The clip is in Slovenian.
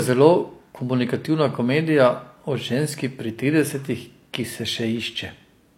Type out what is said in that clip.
zelo komunikativna komedija o ženski pri tridesetih, ki se še išče.